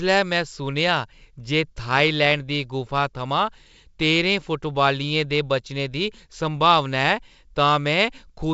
मैं सुनेआ जे थाईलैंड दी गुफा थमां तेह्रें फुटबालियें दे बचने दी संभावना ऐ तां में